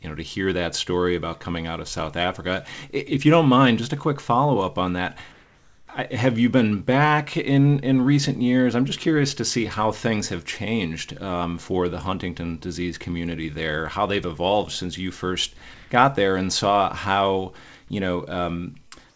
you know to hear that story about coming out of South Africa. If you don't mind, just a quick follow up on that have you been back in, in recent years? I'm just curious to see how things have changed um, for the Huntington disease community there, how they've evolved since you first got there and saw how, you know, um,